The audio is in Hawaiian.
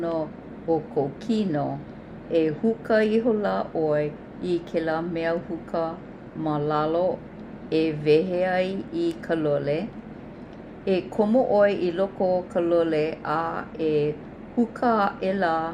o kou kino, e huka ihola 'oe i kēlā mea huka ma lalo e wehe ai i ka lole e komo 'oe i loko o ka lole a e huka a'ela